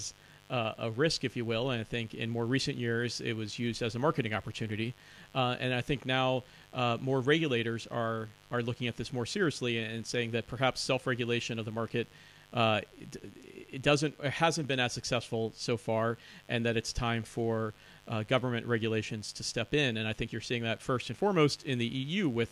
uh, a risk, if you will. And I think in more recent years, it was used as a marketing opportunity. Uh, and I think now uh, more regulators are are looking at this more seriously and saying that perhaps self regulation of the market uh, it, it, doesn't it hasn't been as successful so far, and that it's time for uh, government regulations to step in. And I think you're seeing that first and foremost in the EU with